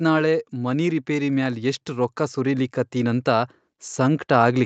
ನಾಳೆ ಮನಿ ರಿಪೇರಿ ಮ್ಯಾಲ್ ಎಷ್ಟ್ ರೊಕ್ಕಾ ಸುರೀಲಿಕತ್ತಿನಂತ ಸಂಕ್ಟ ಆಗ್ಲಿಕತ್ತದ.